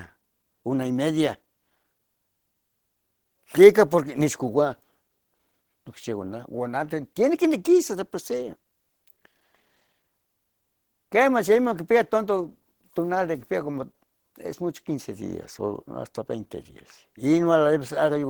una y media, tlica, porque nechcocoua nocxiuan nah, uan tlen tiene que niquisas de por si. Quemach iyamo quipia tonto tunali, icpia como es mucho como quince dias o hasta veinte dias vencau